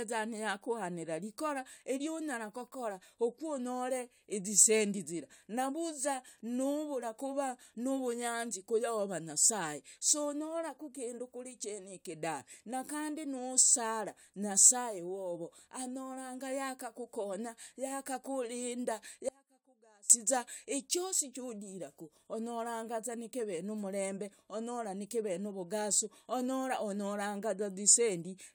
aveza niyakukuhanira rikora, riunyara kukora konyora zisendi zira. Navuza nuvura kuva nuvuyanzi ku yahova nyasaye si unyoraku kindu kuri cheniki dave. Na kandi nusara nyasaye wovo, anyoranga yakakukonya, yakakurinda, yakakugasiza ichosi chudiraku. Onyorangaza nikive numurembe, onyora nikive nuvugasu, onyora onyorangaza zisendi